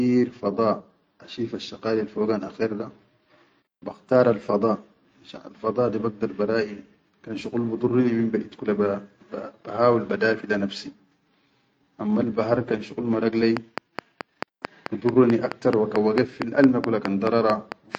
fada ashifasshaul alfogan akher da, bakhtaral fada, finshan alfada di bagdar baraʼi kan shuqul bidurrini min baʼid kula ba bahawil badafi le nafsi, ammal bahar kan shuqul marak lai bidurruni aktar wa kan waget fil bahar kula darara